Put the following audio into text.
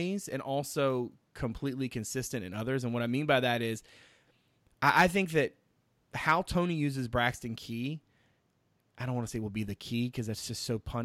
ways and also completely consistent in others. And what I mean by that is, I, I think that how Tony uses Braxton Key, I don't want to say will be the key because that's just so punny,